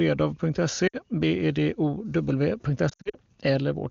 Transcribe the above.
www.bedov.se, bedow.se e eller vårt